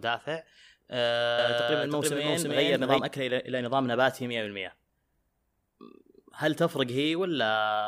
المدافع آه، تقريبا موسمين غير نظام اكله الى نظام نباتي 100% هل تفرق هي ولا